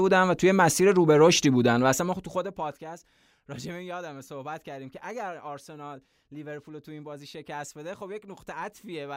بودن و توی مسیر رو به رشدی بودن و اصلا ما خود تو خود پادکست راجع به یادم صحبت کردیم که اگر آرسنال لیورپول رو تو این بازی شکست بده خب یک نقطه عطفیه برای